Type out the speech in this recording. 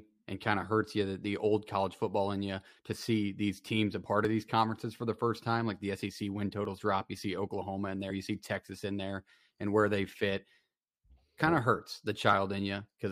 and kind of hurts you that the old college football in you to see these teams a part of these conferences for the first time. Like the SEC win totals drop, you see Oklahoma in there, you see Texas in there, and where they fit kind of hurts the child in you because